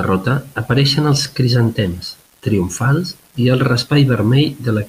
derrota, apareixen els crisantems triomfals i el raspall vermell de la